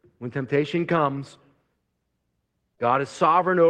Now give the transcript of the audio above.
when temptation comes, God is sovereign